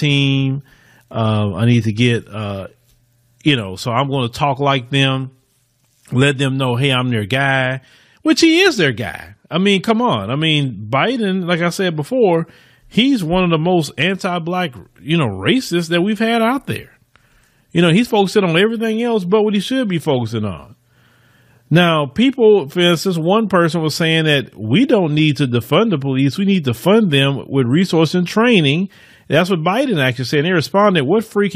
team. Uh, I need to get, uh, you know, so I'm going to talk like them, let them know, hey, I'm their guy, which he is their guy. I mean, come on. I mean, Biden, like I said before, he's one of the most anti black, you know, racists that we've had out there. You know, he's focusing on everything else but what he should be focusing on. Now, people, for instance, one person was saying that we don't need to defund the police. We need to fund them with resource and training. That's what Biden actually said. And they responded, what freaking